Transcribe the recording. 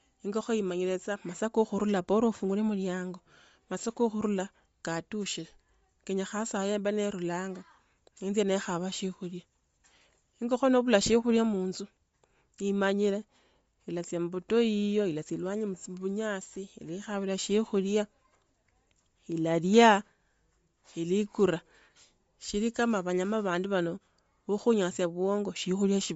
ingokho imanyile saa masaa ko khunula bora ufungulie mlango. Masaa ko khurula katushele kenya kha sai mbele rulanga, kukhaba siokhulia. Ing'okho no phula shekuya munju, imanyire, ilacha mubuthooyi ila silwanye mchimbunyasi, neikhabilia siokhulia. Ilalia, ilekhuna. Si ili singa banyama bandu bano, ko kho nyasi abuongo siokhulia